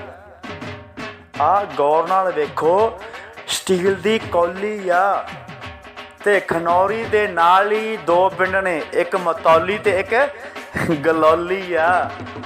ਆ ਗੌਰ ਨਾਲ ਵੇਖੋ ਸਟੀਲ ਦੀ ਕੌਲੀ ਆ ਤੇ ਖਨੌਰੀ ਦੇ ਨਾਲ ਹੀ ਦੋ ਪਿੰਡ ਨੇ ਇੱਕ ਮਤੌਲੀ ਤੇ ਇੱਕ ਗਲੌਲੀ ਆ